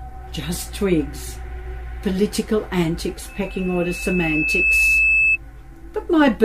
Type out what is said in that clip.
Just twigs. Political antics, pecking order semantics. But my